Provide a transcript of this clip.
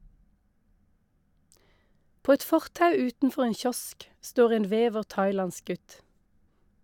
På et fortau utenfor en kiosk står en vever thailandsk gutt.